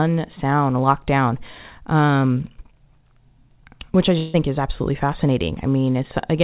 sun sound locked down, um, which I just think is absolutely fascinating. I mean, as, again,